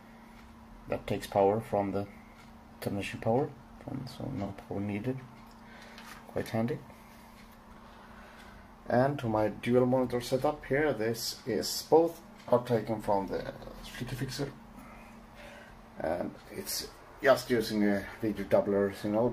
that takes power from the termination power so no power needed quite handy and to my dual monitor setup here this is both are taken from the flicker fixer and it's just using a uh, video doubler you know